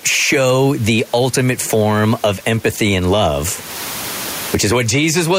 show the ultimate form of empathy and love, which is what Jesus was